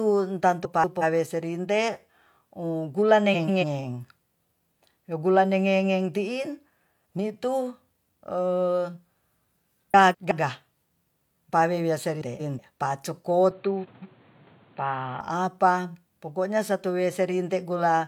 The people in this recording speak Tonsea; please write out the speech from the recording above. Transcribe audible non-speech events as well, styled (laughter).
tantupapawe serinde u gula nenge-ngeng- ti'tin nyitu (hesitation) gagah pawewian serinte pacokotu pa apa pokonya satu we serinte gula